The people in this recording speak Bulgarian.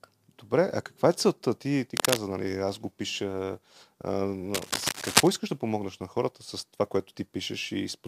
Добре, а каква е целта? Ти, ти каза, нали, аз го пиша. А, какво искаш да помогнеш на хората с това, което ти пишеш и